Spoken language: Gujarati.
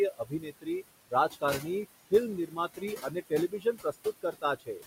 અભિનેત્રી, રાજકારણી, ફિલ્મ નિર્માત્રી અને ટેલિવિઝન પ્રસ્તુતકર્તા છે.